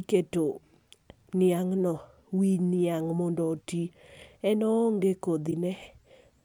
iketo niang' no wii niang mondo oti. En oonge kodhi ne